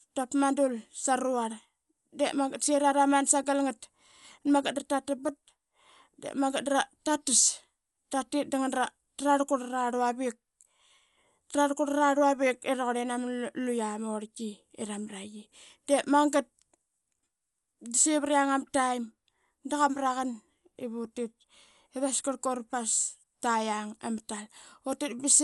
pama dul saruvarl de magat de magat da saqi rararama da sagal ngat. Dep magat dratatam bat de magat dratas. Tatit dra ralkut ara rluavik. tral kurara rluavik i raqurle naman luqa ma orltki i ramaraqi. De magat da saqi vat i yang ama taim da qa. mraqan ivutit ivas karlka ura pas ta yang ama tal dutit